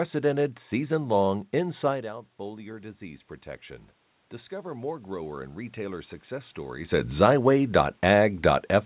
unprecedented season long inside out foliar disease protection. Discover more grower and retailer success stories at Xyway.ag.FMC.com.